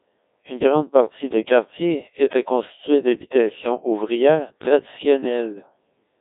Une grande partie de quartier étaient constituée d'habitations ouvrières traditionnelles.